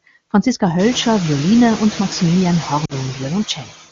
Franziska Hölscher, Violine und Maximilian Hornung, Violoncello.